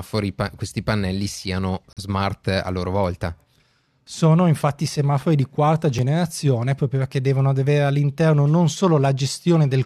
pa- questi pannelli siano smart a loro volta. Sono infatti semafori di quarta generazione proprio perché devono avere all'interno non solo la gestione del